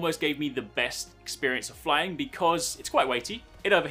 almost gave me the best experience of flying because it's quite weighty, it overheats